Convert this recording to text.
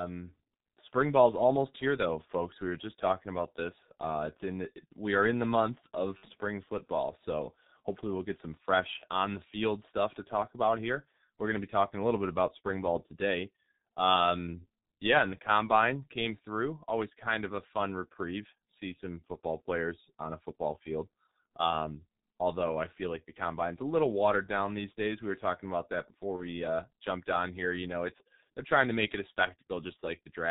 spring ball's almost here, though, folks. We were just talking about this. Uh, it's in the, we are in the month of spring football, so hopefully we'll get some fresh on the field stuff to talk about here. We're going to be talking a little bit about spring ball today. Um, yeah, and the combine came through. Always kind of a fun reprieve. See some football players on a football field. Um, Although I feel like the combine's a little watered down these days. We were talking about that before we uh, jumped on here. You know, it's they're trying to make it a spectacle, just like the draft,